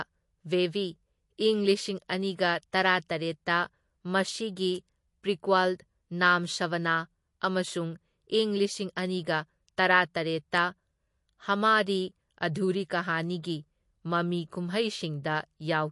Baby, ꯢꯪ ꯂꯤꯁꯤꯡ ꯑꯅꯤꯒ ꯇꯔꯥꯇꯔꯦꯠꯇ ꯃꯁꯤꯒꯤ ꯄ꯭ꯔꯤꯀ꯭ꯋꯜ ꯅꯥꯝ ꯁꯕꯥꯅꯥ ꯑꯃꯁꯨꯡ ꯢꯪ ꯂꯁꯤꯡ ꯑꯅꯤꯒ ꯇꯔꯥꯇꯔꯦꯠꯇ ꯍꯃꯥꯔꯤ ꯑꯙꯨꯔꯤ ꯀꯍꯥꯅꯤꯒꯤ ꯃꯃꯤ ꯀꯨꯝꯍꯩꯁꯤꯡꯗ ꯌꯥꯎꯈꯤ꯫